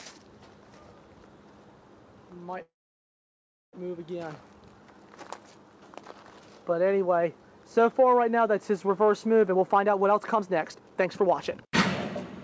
Might move again. But anyway, so far right now that's his reverse move, and we'll find out what else comes next. Thanks for watching.